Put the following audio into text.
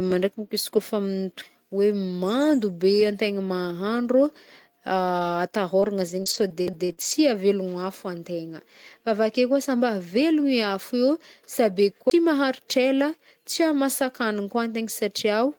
ndraiky izy kaofa amy mando be antegna mahandro, atahoragna zegny sao de tsy ahavelogny afo antegna, avake koa, sa mba velogny afo i, sa be koa tsy maharitr'ela tsy ahamasak'hagniny koa antegna satria ho